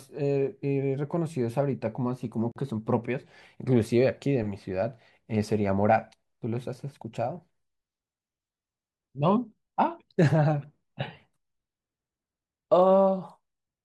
eh, eh, reconocidos ahorita, como así, como que son propios, inclusive aquí de mi ciudad, eh, sería Morat. ¿Tú los has escuchado? ¿No? Ah. Oh.